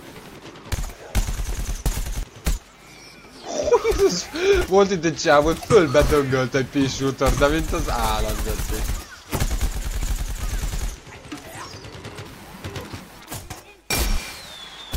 Volt itt egy csáv, hogy fölbe döngölt egy Peace de mint az állat, geci.